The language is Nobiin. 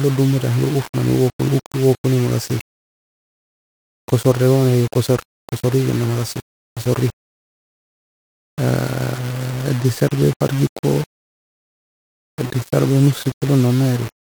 domida, ingir uff mani owo ukie owo koni magassi, kossore gong geni eyyo kossor, kossor igina magassiga, kossorri eddien sarbaie farigiko eddien sarbiae nussiko log nana eri?